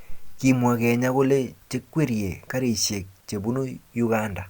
kimwa kenya kole chekwerie karishiek chebunu uganda